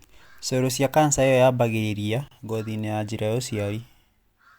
Cello cia cancer io yambĩragĩrĩria gothiinĩ ya njĩra ya ũciari.